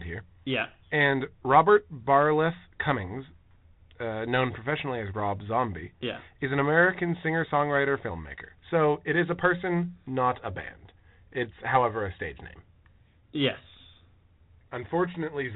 here. Yeah. And Robert Bartleh Cummings, uh, known professionally as Rob Zombie, yeah. is an American singer, songwriter, filmmaker. So it is a person, not a band. It's, however, a stage name. Yes. Unfortunately,